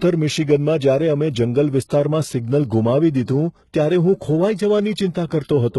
ઉત્તર મિશિગનમાં જ્યારે અમે જંગલ વિસ્તારમાં સિગ્નલ ગુમાવી દીધું, ત્યારે હું ખોવાઈ જવાની ચિંતા કરતો હતો.